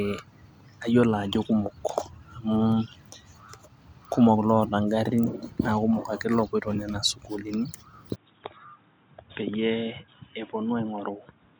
kayiolo ajo kumok. amu kumok ilooota garin. naa kumok ake loopoito nena sukuuluni peyie epuonu aing'oru